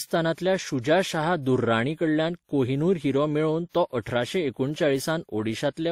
अफगाणिस्तानांतल्या शुजा शाह दुर्राणीकडल्यान कोहिनूर हिरो मेळोवन तो अठराशे एकूणचाळिसांत ओडिशांतल्या